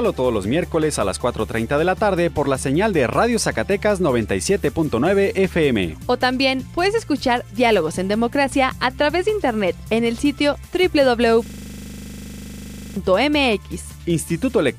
todos los miércoles a las 4.30 de la tarde por la señal de Radio Zacatecas 97.9 FM. O también puedes escuchar Diálogos en Democracia a través de internet en el sitio www.radiozacatecas.mx. Instituto